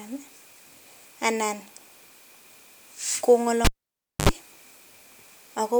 anan kongolchi agobo